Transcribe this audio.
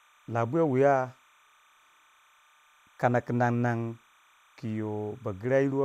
labwiya wiya kana ku nan nan ki yo bagịrayirwa